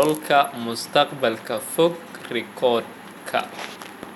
yoolalka mustaqbalka fog rikoorka.